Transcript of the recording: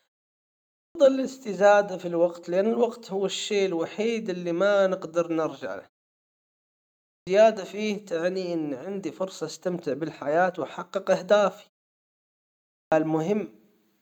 افضل الاستزادة في الوقت لان الوقت هو الشيء الوحيد اللي ما نقدر نرجع له. والزيادة فيه تعني ان عندي فرصة استمتع بالحياة واحقق اهدافي. لمال مهم